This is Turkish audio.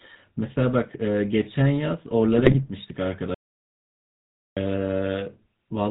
Mesela bak e, geçen yaz oralara gitmiştik arkadaşlarla. Ee,